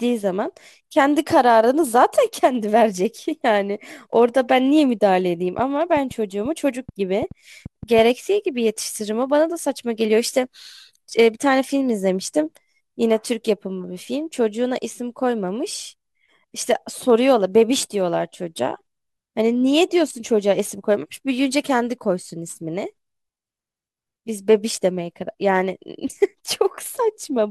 zaman kendi kararını zaten kendi verecek. Yani orada ben niye müdahale edeyim? Ama ben çocuğumu çocuk gibi gerektiği gibi yetiştiririm. O bana da saçma geliyor. İşte e, bir tane film izlemiştim. Yine Türk yapımı bir film. Çocuğuna isim koymamış. İşte soruyorlar, bebiş diyorlar çocuğa. Hani niye diyorsun çocuğa isim koymamış? Büyüyünce kendi koysun ismini. Biz bebiş demeye karar... Yani çok saçma